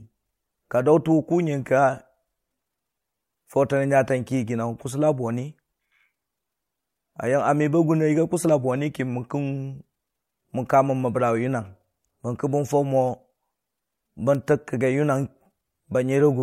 koo ka tɨ kang ka daɨtən kɨ nyəngka, faʊtang nən nyatən ki, yɨgii kusəlla bɨni ami ba gʊn yɨgii kʊsəlla bʊni ki, mən kən, mə ka mən məbbəra we yɨnang bərki bən far mo bən tɨk kəgai yɨnan banyi rə gʊ,